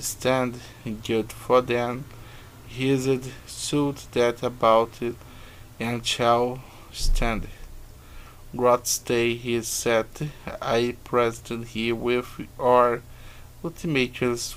understand good for them, it suit that about it, and shall stand it. stay, he said, I pressed here with our ultimatum's